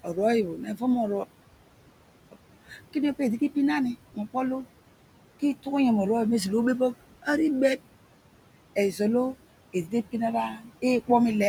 avony obho lena roroi kedio peedi ki pnan rookpo olo kitughe yom arooy mezolo obebhogi bebh